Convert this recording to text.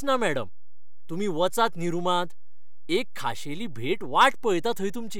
ना, मॅडम, तुमी वचात न्ही रुमांत, एक खाशेली भेट वाट पळयता थंय तुमची.